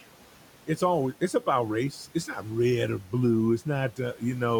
it's always it's about race. It's not red or blue. It's not uh, you